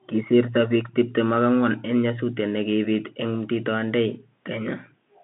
Kisirto biik 24 en nyasutiet nekibiit en Mtito Andei , Kenya.